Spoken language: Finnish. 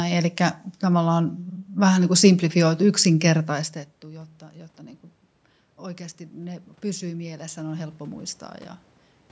näin, eli tavallaan vähän niin kuin simplifioitu, yksinkertaistettu, jotta, jotta niin kuin oikeasti ne pysyy mielessä, ne on helppo muistaa ja